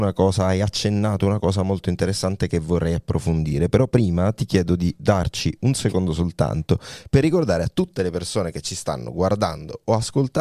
una cosa, hai accennato una cosa molto interessante che vorrei approfondire, però prima ti chiedo di darci un secondo soltanto per ricordare a tutte le persone che ci stanno guardando o ascoltando